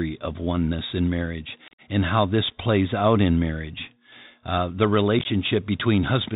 of oneness in marriage and how this plays out in marriage. Uh, the relationship between husband